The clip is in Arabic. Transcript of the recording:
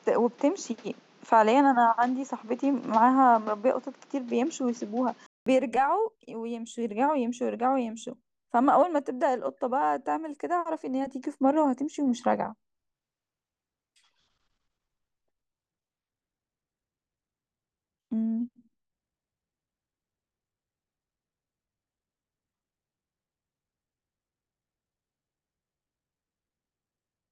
وبتمشي فعليا انا عندي صاحبتي معاها مربيه قطط كتير بيمشوا ويسيبوها بيرجعوا ويمشوا يرجعوا يمشوا يرجعوا يمشوا فاما اول ما تبدا القطه بقى تعمل كده اعرفي ان هي هتيجي في مره وهتمشي ومش راجعه مم.